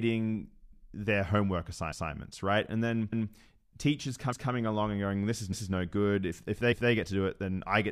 their homework assignments, right? And then teachers coming along and going, "This is no good." If, if they get to do it, then I get